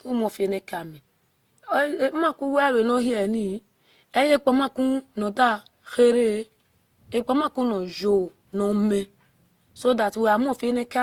umufakami apamaku uwehewani ohie niye eapamatu ndihere apamaku nauo ni mi sothat wemufiankemovni